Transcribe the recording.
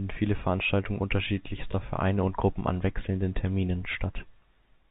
viele Veranstaltungen unterschiedlichster Vereine und Gruppen an wechselnden Terminen statt.